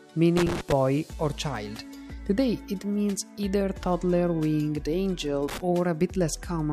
meaning boy or child. Today it means either toddler winged angel or a bit less common